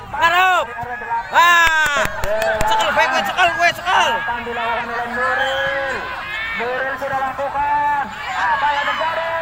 Ngarep. Wah. Cekel baik gue, cekel gue, cekel. dilawan sudah lakukan. Apa yang terjadi?